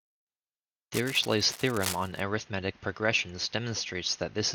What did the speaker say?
Dirichlet's theorem on arithmetic progressions demonstrates that this